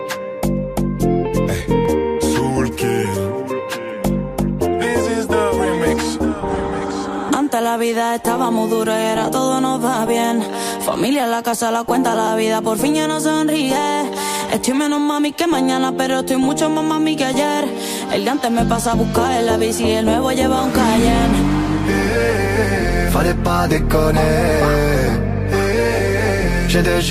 the remix. Antes la vida estaba muy dura y era todo nos va bien. Familia, en la casa, la cuenta, la vida por fin ya no sonríe. Estoy menos mami que mañana, pero estoy mucho más mami que ayer. El de antes me pasa a buscar en la bici y el nuevo lleva un Cayenne. de Ya he dejado